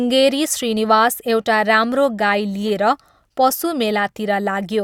श्रीङ्गेरी श्रीनिवास एउटा राम्रो गाई लिएर पशुमेलातिर लाग्यो।